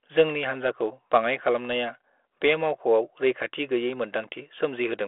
जोंनि हान्जाखौ बाङाइ खालामनाया बे मावख'आव रैखाथि गैयै मोन्दांथि सोमजिहोदोंमोन।